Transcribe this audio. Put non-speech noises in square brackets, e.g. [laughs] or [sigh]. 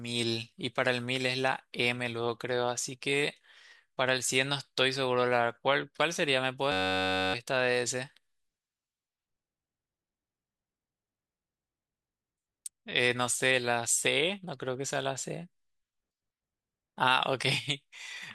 mil y para el 1000 es la M luego creo, así que para el 100 no estoy seguro la cuál cuál sería, ¿me puedes respuesta de ese? Eh, no sé, la C, no creo que sea la C. Ah, ok. [laughs]